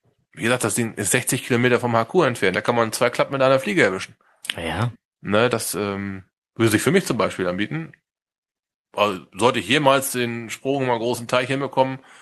wie gesagt, das Ding ist 60 Kilometer vom HQ entfernt. Da kann man zwei Klappen mit einer Fliege erwischen. Ja. Ne, das ähm, würde sich für mich zum Beispiel anbieten. Also, sollte ich jemals den Sprung mal großen Teich hinbekommen